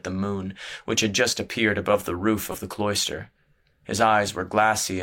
the moon, which had just appeared above the roof of the cloister. His eyes were glassy